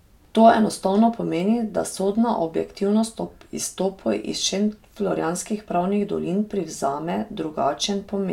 To enostavno pomeni, da sodna objektivnost ob izstopu iz šentflorjanskih pravnih dolin privzame drugačen pomen.